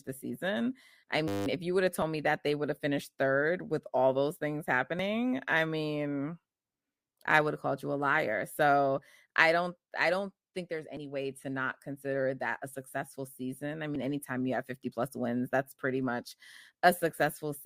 the season. I mean, if you would have told me that they would have finished third with all those things happening, I mean, I would have called you a liar. So I don't I don't think there's any way to not consider that a successful season. I mean, anytime you have 50 plus wins, that's pretty much a successful